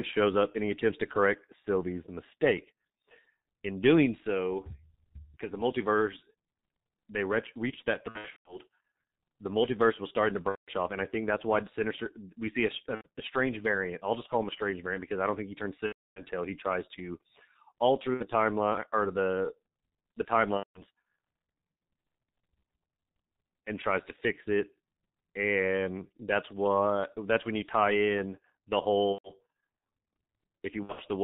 shows up and he attempts to correct Sylvie's mistake. In doing so, because the multiverse, they re- reached that threshold. The multiverse was starting to branch off, and I think that's why Sinister. We see a, a, a strange variant. I'll just call him a strange variant because I don't think he turns until he tries to alter timeline or the the timelines and tries to fix it and that's what that's when you tie in the whole if you watch the what